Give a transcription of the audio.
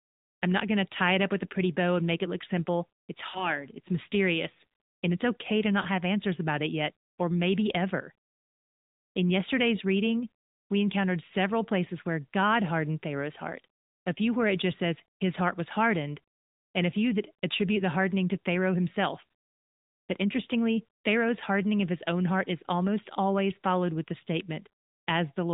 I'm not going to tie it up with a pretty bow and make it look simple. It's hard, it's mysterious, and it's okay to not have answers about it yet, or maybe ever. In yesterday's reading, we encountered several places where God hardened Pharaoh's heart, a few where it just says his heart was hardened, and a few that attribute the hardening to Pharaoh himself. But interestingly, Pharaoh's hardening of his own heart is almost always followed with the statement, as the